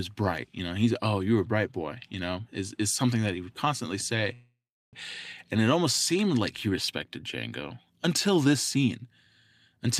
bright. You know, he's oh, you were a bright boy. You know, is is something that he would constantly say, and it almost seemed like he respected Django until this scene, until